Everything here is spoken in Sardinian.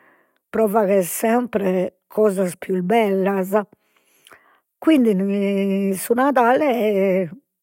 pro fagher sempre cosas pius bellas, quindi su Nadale